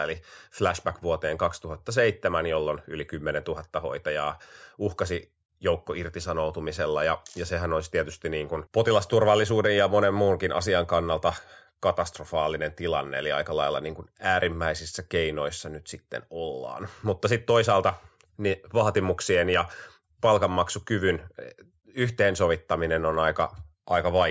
eli flashback vuoteen 2007, jolloin yli 10 000 hoitajaa uhkasi joukko irtisanoutumisella ja, ja sehän olisi tietysti niin kuin potilasturvallisuuden ja monen muunkin asian kannalta katastrofaalinen tilanne, eli aika lailla niin kuin äärimmäisissä keinoissa nyt sitten ollaan. Mutta sitten toisaalta niin vaatimuksien ja palkanmaksukyvyn yhteensovittaminen on aika, aika